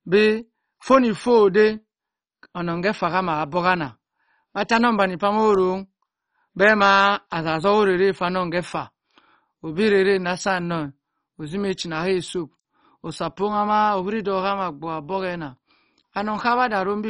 Bi foni fo onong efa hama boha nang macha anong vanny mho rongh bh maa aza ore re kwonong efa obi iray ray na sam wo ozime oh chena hay suk osa pongha maa ohuri dh hama bua abohe anang anong kawadh nɔngh bi